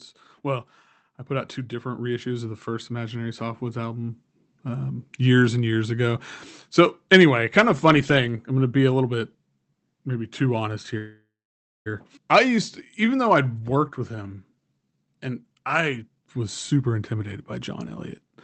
Well, I put out two different reissues of the first Imaginary Softwoods album um, years and years ago. So anyway, kind of funny thing. I'm going to be a little bit maybe too honest here. I used to, even though I'd worked with him, and I was super intimidated by John Elliott.